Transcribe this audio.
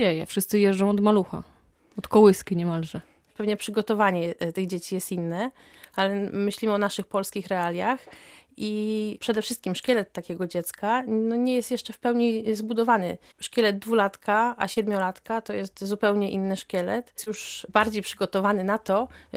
dzieje. Wszyscy jeżdżą od malucha, od kołyski niemalże. Pewnie przygotowanie e, tych dzieci jest inne, ale myślimy o naszych polskich realiach. I przede wszystkim szkielet takiego dziecka no nie jest jeszcze w pełni zbudowany. Szkielet dwulatka, a siedmiolatka to jest zupełnie inny szkielet. Jest już bardziej przygotowany na to,